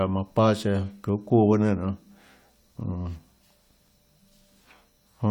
guiahå mapache çuhå çuuã bahâ nénâ nonê jonã